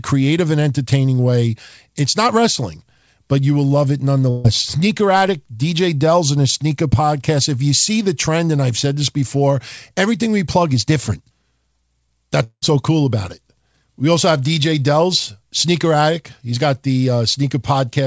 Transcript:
creative and entertaining way. It's not wrestling, but you will love it nonetheless. Sneaker Addict, DJ Dells, and a sneaker podcast. If you see the trend, and I've said this before, everything we plug is different. That's so cool about it. We also have DJ Dells, Sneaker Addict. He's got the uh, sneaker podcast